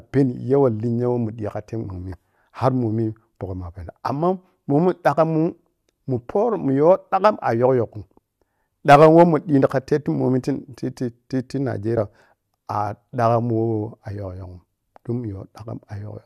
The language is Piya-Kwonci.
peni yaman linya mu ɓikhatei momi har momi pukkham muna peno amma muyo dagham a yog-yoghu dagham we mun ɓighi khate ti momi ti, ti, ti nijeriya a da gham weh a yong-yoghun dun mun yo dagham a yog-yoghm